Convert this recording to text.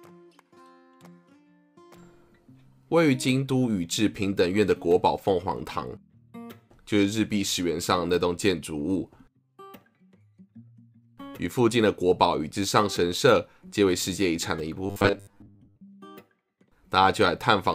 位于京都宇治平等院的国宝凤凰堂，就是日币十元上那栋建筑物，与附近的国宝宇治上神社皆为世界遗产的一部分。大家就来探访